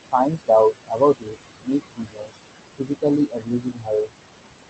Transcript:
finds out about it, Mitch begins physically abusing her.